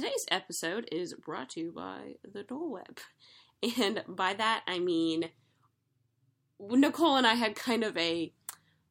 today's episode is brought to you by the Dole Whip. And by that, I mean, Nicole and I had kind of a